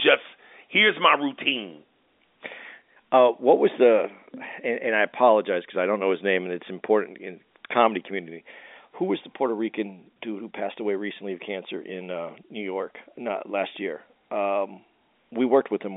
just here's my routine. Uh, what was the? And, and I apologize because I don't know his name, and it's important in comedy community. Who was the Puerto Rican dude who passed away recently of cancer in uh, New York? Not last year. Um, we worked with him